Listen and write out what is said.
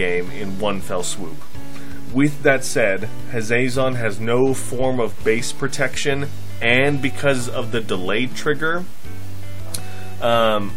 game in one fell swoop. With that said, Hazezon has no form of base protection, and because of the delayed trigger, um,